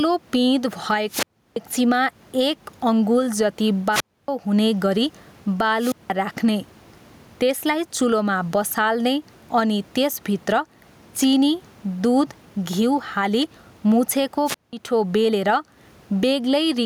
पिँध भएको डेक्चीमा एक अङ्गुल जति हुने गरी बालुवा राख्ने, त्यसलाई चुलोमा बसाल्ने अनि त्यसभित्र चिनी, दुध, घिउ हाली मुछेको पिठो बेलेर बेग्लै